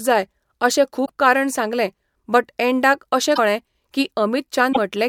जाय अशें खूब कारण सांगलें बट एंडाक अशें कळें की अमीत शान म्हटलें